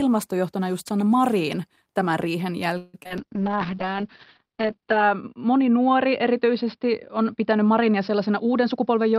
ilmastojohtona just Sanna Marin tämän riihen jälkeen nähdään että moni nuori erityisesti on pitänyt Marinia sellaisena uuden sukupolven